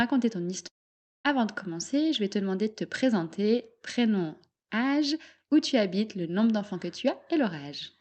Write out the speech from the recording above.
raconter ton histoire, avant de commencer, je vais te demander de te présenter, prénom, âge, où tu habites, le nombre d'enfants que tu as et leur âge.